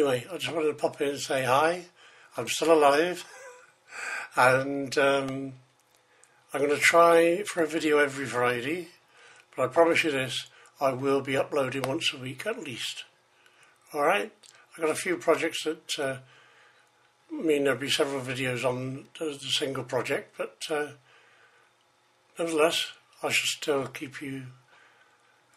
anyway, I just wanted to pop in and say hi. I'm still alive, and um, I'm going to try for a video every Friday. But I promise you this, I will be uploading once a week at least. Alright, I've got a few projects that uh, I mean there'll be several videos on the, single project, but uh, nevertheless, I shall still keep you